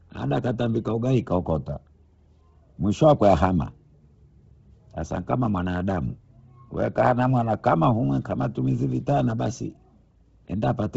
hadakataviugali akahokota. Mwishokwe kahama hasa kama mwanahadamu wekanamwana kwa matumizi vitana basi henda kapate